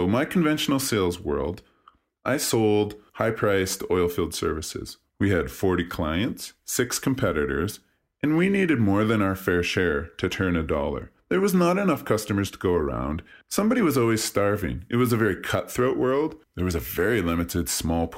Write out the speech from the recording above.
my conventional sales world, I sold high priced oilfield services. We had 40 clients, six competitors, and we needed more than our fair share to turn a dollar. There was not enough customers to go around. Somebody was always starving. It was a very cutthroat world. There was a very limited small